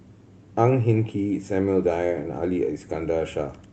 Ang Hin Kee Samuel Dyer and Ali Iskandar Shah